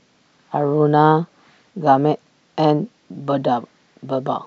Aruna Gurmeet and Birbal